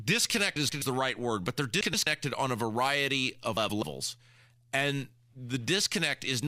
disconnected is the right word, but they're disconnected on a variety of levels. And the disconnect is